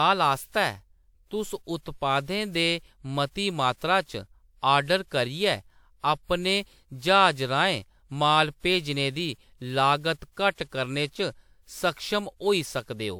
आस्तै, तुस उत्पादें दे मती मात्तरा च ऑर्डर करियै अपने ज्हाज राहें माल भेजने दी लागत घट्ट करने च सक्षम होई सकदे ओ।